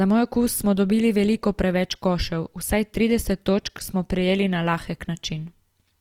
Za moj okus smo dobili veliko preveč košev, vsaj trideset točk smo prejeli na lahek način.